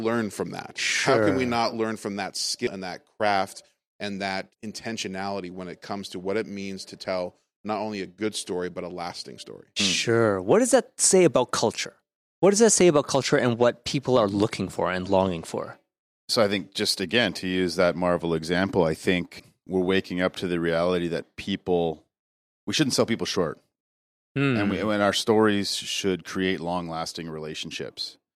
learn from that? Sure. How can we not learn from that skill and that craft and that intentionality when it comes to what it means to tell not only a good story, but a lasting story? Hmm. Sure. What does that say about culture? What does that say about culture and what people are looking for and longing for? So I think just again to use that Marvel example, I think we're waking up to the reality that people we shouldn't sell people short. Mm. And we hmm. and our stories should create long-lasting relationships.